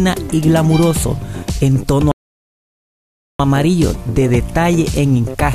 y glamuroso, en tono amarillo de detalle en encaje